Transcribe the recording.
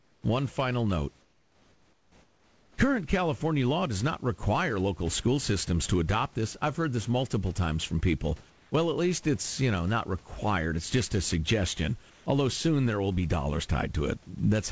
One final note. Current California law does not require local school systems to adopt this. I've heard this multiple times from people. Well, at least it's, you know, not required. It's just a suggestion. Although soon there will be dollars tied to it. That's